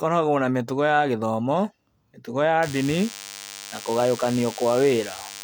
ĩkoragwo na mĩtugo ya gĩthomo, mĩtugo ya ndini, na kũgayũkanio kwa wĩra.